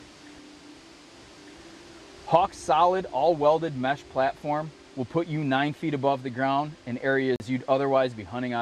Hawk's solid, all-welded mesh platform will put you nine feet above the ground in areas you'd otherwise be hunting out